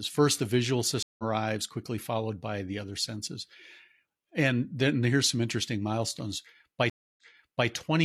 First, the visual system arrives, quickly followed by the other senses. And then here's some interesting milestones. By 20